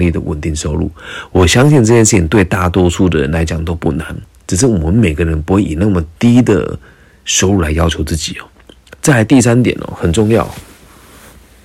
力的稳定收入。我相信这件事情对大多数的人来讲都不难，只是我们每个人不会以那么低的收入来要求自己哦。在第三点哦，很重要，